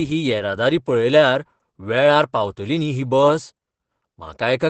ही येरादारी पळयल्यार वेळार पावतली न्ही ही बस? म्हाका एका